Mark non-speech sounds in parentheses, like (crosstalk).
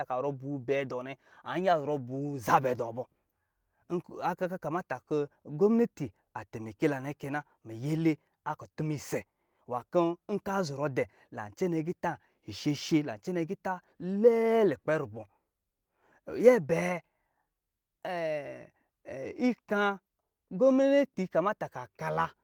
ka zɔrɔ buwu bnɛɛ dɔ nɛ, an iya zɔrɔ buwu zabɛ dɔ bɔ (hesitation) agā kaa kamata kɔ̄ gominati a tɛmeke la nɛ kɛ na miyɛlɛ a kutuma ise nwā kɔ̄ nka zɔrɔ dɛ lan cɛnɛ gitā ishɛshɛ lan cɛnɛ gitā lɛɛ lukpɛ rubɔ. Nyɛ bɛɛ, (hesitation) ikan, gominati kamata, ka ka la.